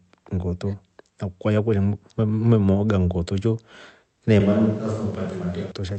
nngoto na kwaya. ngime memeoga nngoto cho ngina imani lasma upate mtrio ye kutosha